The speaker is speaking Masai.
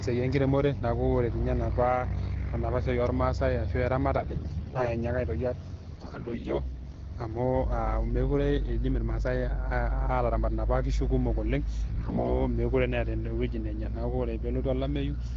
esiai enkiremore naaku ore ninye enapa enapa siai ormaasai ashu eramatare naa inyaaka aitoki adoyio amu aa mekure iidim irmaasai ataramat inap kishu kumok oleng' amu mekure naa eeta ewoji nenya naaku ore peelotu olameyu